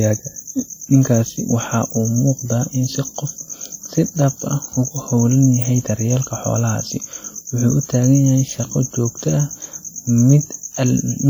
digaaga. Ninkaasi waxa uu u muuqdaa qof si dhab ah ugu hawlan daryeelka xoolahaas wuxuu u taagan yahay shaqo joogto ah,